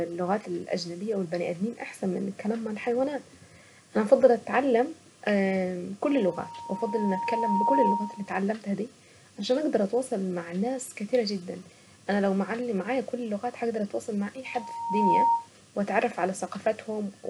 اللغات الاجنبية والبني ادمين احسن من الكلام مع الحيوانات. انا افضل اتعلم كل اللغات وافضل اني اتكلم بكل اللغات اللي تعلمتها دي. عشان اقدر اتواصل مع ناس كثيرة جدا. انا لو معي كل اللغات هقدر اتواصل مع اي حد في الدنيا واتعرف على ثقافاتهم